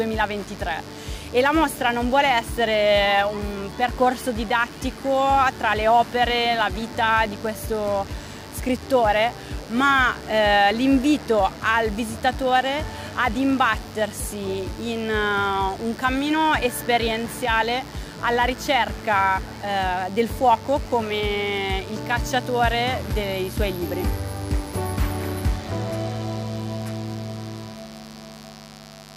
2023 e la mostra non vuole essere un percorso didattico tra le opere, la vita di questo scrittore, ma eh, l'invito al visitatore ad imbattersi in uh, un cammino esperienziale alla ricerca uh, del fuoco come il cacciatore dei suoi libri.